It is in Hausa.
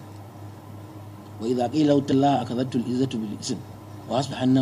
wa idza qila ittaqillaha akadhatul izzatu bil ism wa hasbu jahannama